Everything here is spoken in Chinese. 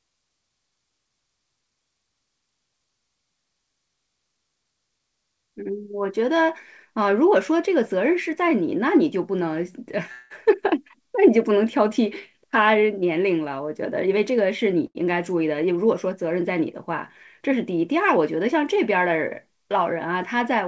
我觉得，啊、如果说这个责任是在你，那你就不能呃那你就不能挑剔他人年龄了，我觉得，因为这个是你应该注意的。因为如果说责任在你的话，这是第一。第二，我觉得像这边儿的老人啊，他在